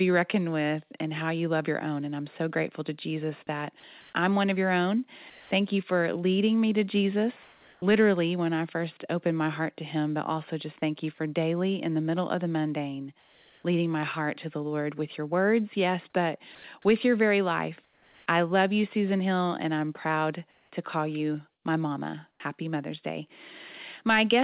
be reckoned with and how you love your own. And I'm so grateful to Jesus that I'm one of your own. Thank you for leading me to Jesus, literally, when I first opened my heart to Him, but also just thank you for daily in the middle of the mundane, leading my heart to the Lord with your words, yes, but with your very life. I love you, Susan Hill, and I'm proud to call you my mama. Happy Mother's Day. My guest